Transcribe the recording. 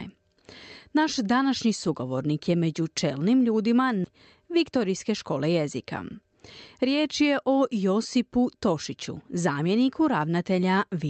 Naš današnji sugovornik je među čelnim ljudima Viktorijske škole jezika. Riječ je o Josipu Tošiću, zamjeniku ravnatelja